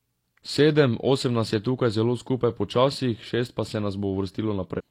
Sedem, osem nas je tukaj zelo skupaj po časih, šest pa se nas bo uvrstilo naprej.